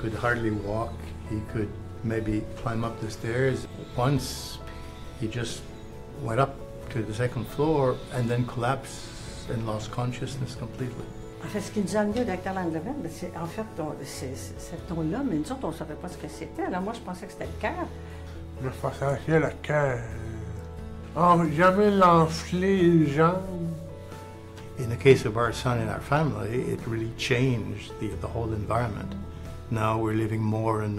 could hardly walk. He could maybe climb up the stairs. Once he just went up to the second floor and then collapsed and lost consciousness completely. En fait, ce qui nous a amené au c'est en fait la mais nous autres, on ne savait pas ce que c'était. Alors moi, je pensais que c'était le cœur. le cœur. Oh, l'enflé les jambes. In the case of our son and our family, it really changed the, the whole environment. Now we're living more a